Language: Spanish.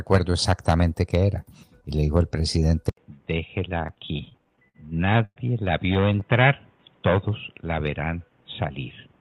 recuerdo exactamente qué era. Y le dijo el presidente, déjela aquí. Nadie la vio entrar todos la verán salir. Mm.